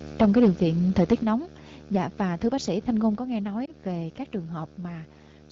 trong cái điều kiện thời tiết nóng. Dạ, và thưa bác sĩ Thanh Ngôn có nghe nói về các trường hợp mà